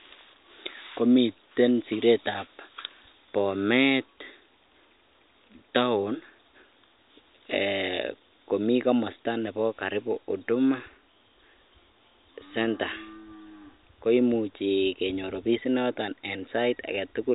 komiten siretab Bomet taon eeh komii komosto nebo karibu huduma center koimuch kenyor ofisi noton en sait aketukul